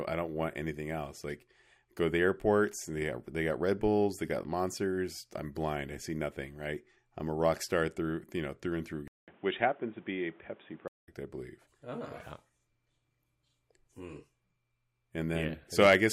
I don't want anything else. Like go to the airports, they got, they got Red Bulls, they got Monsters. I'm blind. I see nothing. Right. I'm a rock star through you know through and through guy, which happens to be a Pepsi product, I believe. Oh. yeah. Hmm. And then, yeah, so I guess